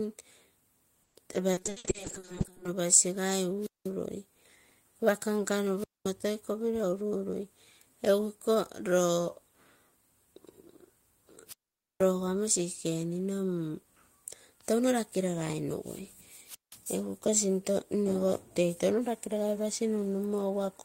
ropa tee kankanupasi un unelui logo amo sick enino tounonakinagai nugui egu ikoo sinto nego tei touno rakiragai paisi nun numo